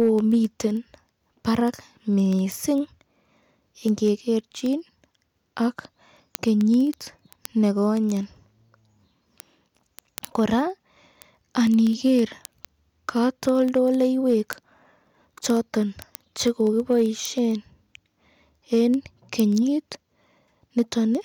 kokomiten barak mising, ingegerchin ak kenyit nekonye, koraa aniger katoldoloiywek choton chekiboisyen eng kenyit niton